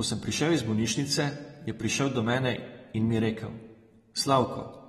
sem prišel iz bolnišnice, je prišel do mene in mi rekel: "Slavko,